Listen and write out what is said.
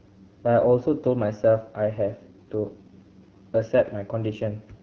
but I also told myself I had to accept my condition